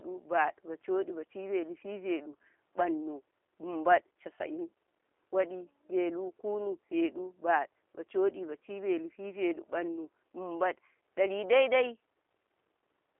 baɗu, bacoɗi bacibelu, fifeɗu, mbannu, Nnbad casa'in waɗi, belu, kunnu, feɗu, baɗu, bacodi, bacibelu, fifeɗu, mbannu, Nnbad dari dai-dai